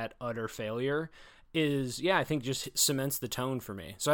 that utter failure is yeah i think just cements the tone for me so